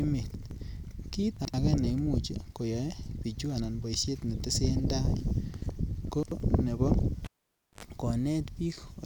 emet, kiit age neimuch koyoe bichu anan boishet ne tesentai ko nebo konet biik